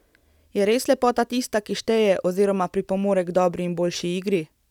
Je res lepota tista, ki šteje oziroma pripomore k dobri in boljši igri?